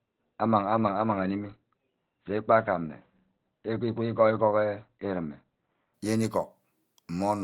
amang amang animi. zee kpa ga ame igor-ígor urume. yene igor mme onor